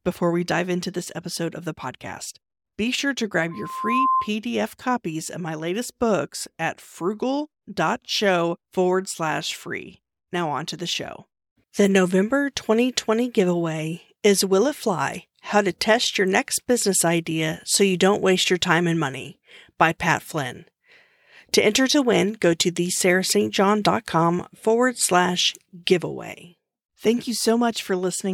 before we dive into this episode of the podcast, be sure to grab your free PDF copies of my latest books at frugal.show forward slash free. Now on to the show. The November 2020 giveaway is Will It Fly? How to Test Your Next Business Idea So You Don't Waste Your Time and Money by Pat Flynn. To enter to win, go to thesarahstjohn.com forward slash giveaway. Thank you so much for listening